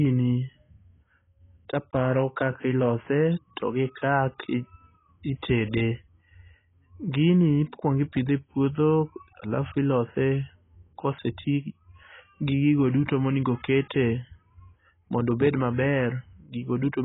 gini, taparo kaka ilose, to gikak itede. Gini ikuongo ipidhe e puodho alafu ilose gi gigo duto monego kete mondo obed maber, gigo duto